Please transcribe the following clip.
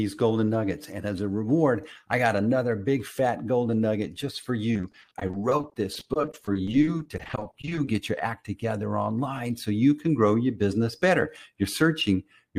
these golden nuggets. And as a reward, I got another big fat golden nugget just for you. I wrote this book for you to help you get your act together online so you can grow your business better. You're searching, you